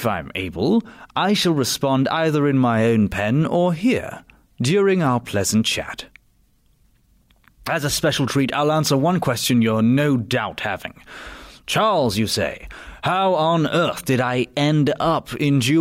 I'm able, I shall respond either in my own pen or here, during our pleasant chat. As a special treat, I'll answer one question you're no doubt having. Charles, you say, how on earth did I end up in